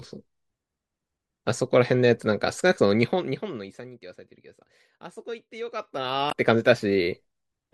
うそう。あそこら辺のやつなんか、少なくとも日本、日本の遺産にって言わされてるけどさ、あそこ行ってよかったなて感じたし、